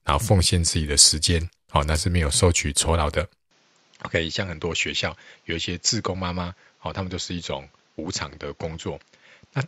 然后奉献自己的时间，好，那是没有收取酬劳的。OK，像很多学校有一些自工妈妈，好，他们都是一种。无偿的工作，那